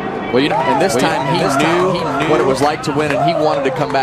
Well, you know, and this time he knew what it was like to win, and he wanted to come